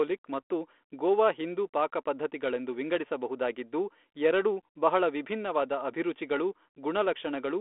Catholic ಮತ್ತು ಗೋವಾ ಹಿಂದೂ ಪಾಕಪದ್ಧತಿಗಳೆಂದು ವಿಂಗಡಿಸಬಹುದಾಗಿದ್ದು, ಎರಡೂ ಬಹಳ ವಿಭಿನ್ನವಾದ ಅಭಿರುಚಿಗಳು, ಗುಣಲಕ್ಷಣಗಳು